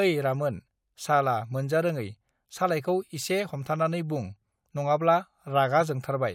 ऐ रामोन साला मोनजा रोङै सालाइखौ इसे हमथानानै बुं नङाब्ला रागा जोंथारबाय